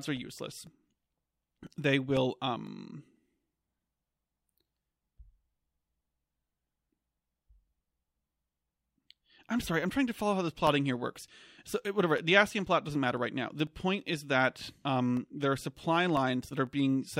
are useless, they will um I'm sorry, I'm trying to follow how this plotting here works. So eh, whatever, the Ascian plot doesn't matter right now. The point is that um, there are supply lines that are being set